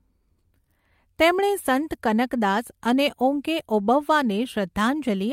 તેમણે સંત કનક દાસ અને ઓંકે ઓબવ્વાને શ્રદ્ધાંજલિ